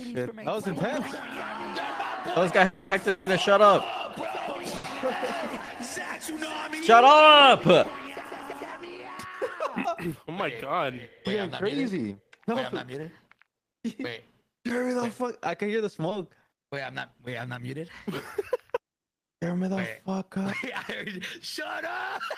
shit. That was intense. Those guy Hector to shut up. shut up! oh my eh, god. Eh, wait, You're crazy. No. Wait, I'm not muted. Wait. Jeremy the wait. fuck. I can hear the smoke. Wait, I'm not. Wait, I'm not muted. Jeremy the wait. fuck up. Wait, I shut up.